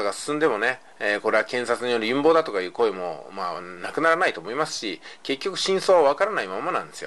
が進んでもね、えー、これは検察による陰謀だとかいう声も、まあ、なくならないと思いますし、結局真相はわからないままなんです